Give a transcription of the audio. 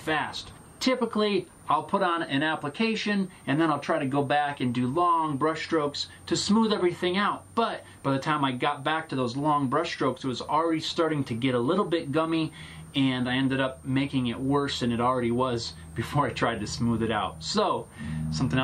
fast. Typically, I'll put on an application and then I'll try to go back and do long brush strokes to smooth everything out. But by the time I got back to those long brush strokes, it was already starting to get a little bit gummy and I ended up making it worse than it already was before I tried to smooth it out. So, something